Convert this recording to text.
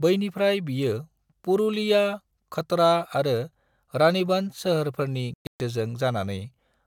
बैनिफ्राय बेयो पुरुलिया, खतरा आरो रानीबंध सोहोरफोरनि गेजेरजों जानानै